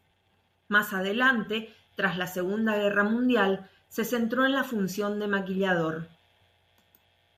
Más adelante, tras la Segunda Guerra Mundial, se centró en la función de maquillador.